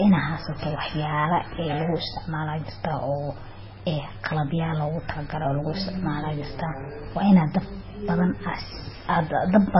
ina xaasato waxyaalo ee lagu isticmaalayo aa jirtaa oo ee qalab yaa loogu talagala lagu isticmaalaystaa waa inay daab